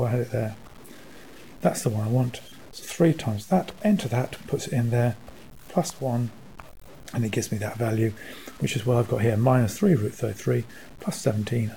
Oh, I had it there. That's the one I want. So three times that, enter that, puts it in there, plus one, and it gives me that value, which is what I've got here, minus 3 root 33 plus 17